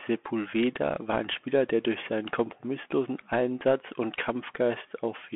Sepúlveda war ein Spieler, der durch seinen kompromisslosen Einsatz und Kampfgeist auffiel.